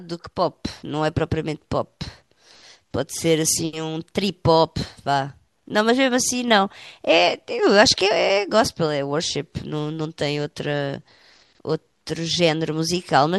do que pop, não é propriamente pop. Pode ser assim um trip-hop, vá. Não, mas mesmo assim não. É, eu acho que é, é gospel, é worship, não, não tem outra, outro género musical, mas